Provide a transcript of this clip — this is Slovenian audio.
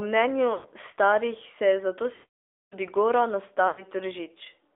mnenju starih se je zato tudi gora na stari Tržič.